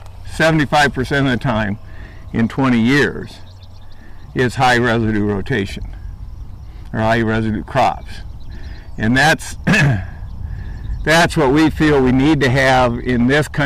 75% of the time in 20 years, is high residue rotation or high residue crops. And that's, that's what we feel we need to have in this